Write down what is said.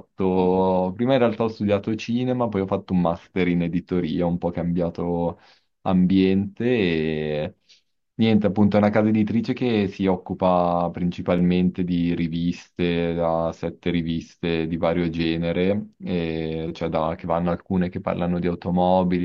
fatto, prima in realtà ho studiato cinema, poi ho fatto un master in editoria, ho un po' cambiato ambiente Niente, appunto, è una casa editrice che si occupa principalmente di riviste, da sette riviste di vario genere, e cioè da- che vanno alcune che parlano di automobili,